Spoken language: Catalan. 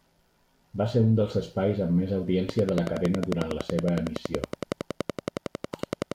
Va ser un dels espais amb més audiència de la cadena durant la seva emissió.